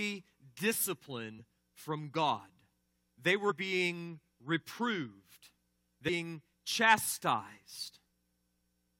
discipline from God. They were being reproved, they being chastised.